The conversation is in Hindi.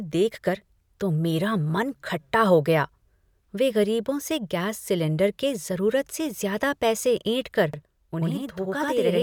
देखकर तो मेरा मन खट्टा हो गया, वे गरीबों से गैस सिलेंडर के ज़रूरत से ज़्यादा पैसे ऐंठ कर उन्हें धोखा दे रहे